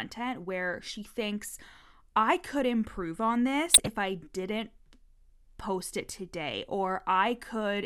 content where she thinks I could improve on this if I didn't post it today or I could